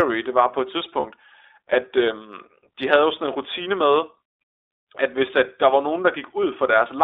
det var på et tidspunkt, at øhm, de havde jo sådan en rutine med, at hvis at der var nogen, der gik ud for deres